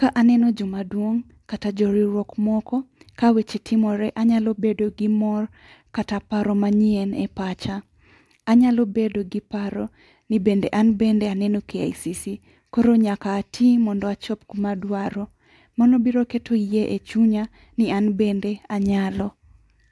Ka aneno joma duong', kata joriwruok moko, kaweche timore anyalo bedo gi mor kata paro manyien e pacha. Anyalo bedo gi paro ni bende an bende aneno KICC. Koro nyaka atii mondo achop kuma adwaro. Mano biro keto yie e chunya ni an bende anyalo.